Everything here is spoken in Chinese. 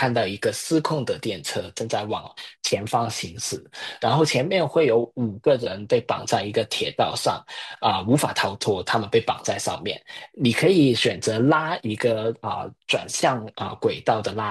看到一个失控的电车正在往前方行驶，然后前面会有五个人被绑在一个铁道上，啊、呃无法逃脱，他们被绑在上面。你可以选择拉一个啊、呃转向啊、呃轨道的拉